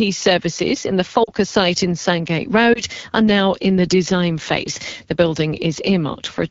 services in the Folker site in Sandgate Road are now in the design phase. The building is earmarked for a